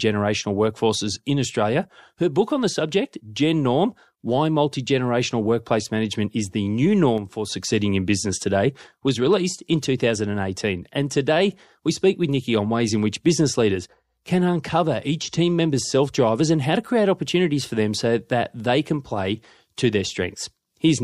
generational workforces in Australia. Her book on the subject, Gen Norm Why Multi Generational Workplace Management is the New Norm for Succeeding in Business Today, was released in 2018. And today, we speak with Nikki on ways in which business leaders can uncover each team member's self drivers and how to create opportunities for them so that they can play to their strengths. Here's